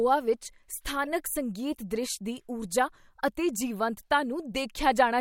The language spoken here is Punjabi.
ਗੋਆ ਵਿੱਚ ਸਥਾਨਕ ਸੰਗੀਤ ਦ੍ਰਿਸ਼ ਦੀ ਊਰਜਾ ਅਤੇ ਜੀਵੰਤਤਾ ਨੂੰ ਦੇਖਿਆ ਜਾਣਾ